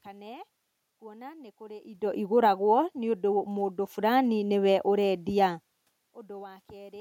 kuona nĩ kũrĩ indo igũragwo nĩ ũndũ mũndũ burani nĩwe ũrendia. ũndũ wa kerĩ,